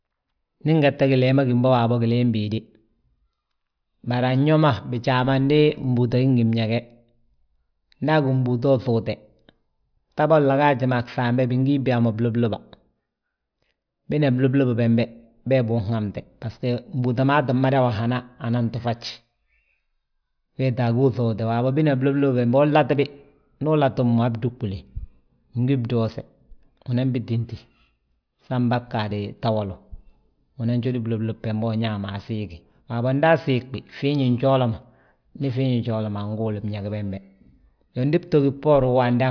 Ndi ngette gilee ma gím bo gileen béede, bari anyo ma bijaa ma ndi mbúuta gí ngi bñege. Nda agí mbúuta uŧuute, bta bolla gaaj ma a ŧambe bingi byaa mo, bluluba; Bina bluluba bembe be bee bi unhamte, baso mbúuta ma aa ttim mada wahana ana tufaj. Weeti agú uŧuute, waabo bina blulub bembe unlati bi, ndu ulatib mo han bdúɓule bgi bdoose,. Unan bi tínti, san baa ggaadi ta wolo, unan jódi blulub bembe uñaa ma asiigi. Waabo nda asiigbi fiiñi njoolu ma, ndu fiiñi joolo ma anguuli bñeg bembe. Iyoo, ndi bto gí a bboorin wa andaŋ